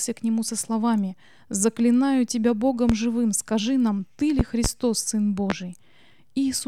к нему со словами «Заклинаю тебя Богом живым, скажи нам, ты ли Христос, Сын Божий?» Иисус